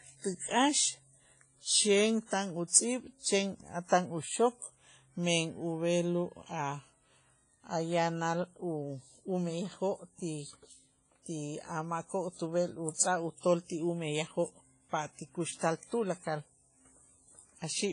tu k'aax chen tan utz'iib' chen a' tan uxok men ub'eloo' a' ya naal u- umeyajoo' ti- ti a' makoo' tub'el utz'aj utool ti umeyajoo' pa' ti kuxtal tulakal